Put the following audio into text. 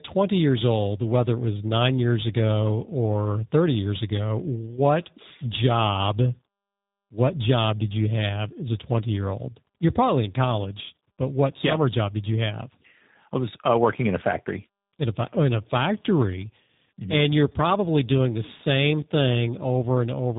20 years old, whether it was nine years ago or 30 years ago, what job, what job did you have as a 20 year old? You're probably in college, but what yeah. summer job did you have? I was uh, working in a factory. In a, in a factory. Mm-hmm. And you're probably doing the same thing over and over